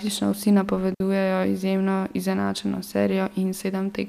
Praktično vsi napovedujejo izjemno izenačeno serijo in sedem